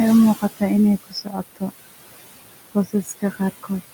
u muuqataa inay ku socoto qoysaska qaarkood.